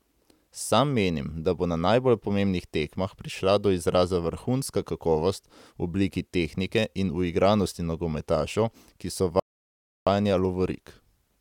Sam menim, da bo na najbolj pomembnih tekmah prišla do izraza vrhunska kakovost v obliki tehnike in uigranosti nogometašev, ki so osvajanja lovorik.